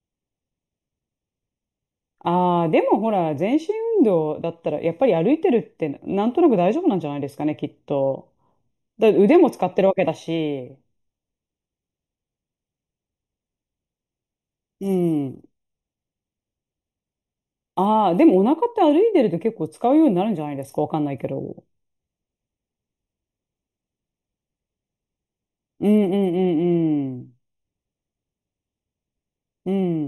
ああ、でもほら、全身運動だったら、やっぱり歩いてるって、なんとなく大丈夫なんじゃないですかね、きっと。だって腕も使ってるわけだし。うん。ああ、でもお腹って歩いてると結構使うようになるんじゃないですか、わかんないけど。うんうんうんうん。うん